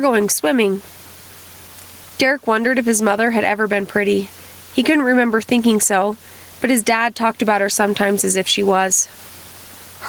going swimming. Derek wondered if his mother had ever been pretty. He couldn't remember thinking so, but his dad talked about her sometimes as if she was.